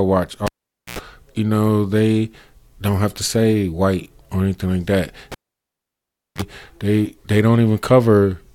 watch you know, they don't have to say white or anything like that. they they don't even cover